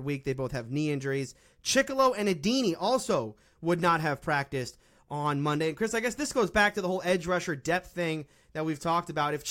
week. They both have knee injuries. Chickillo and Adeniyi also would not have practiced on Monday. And Chris, I guess this goes back to the whole edge rusher depth thing that we've talked about. If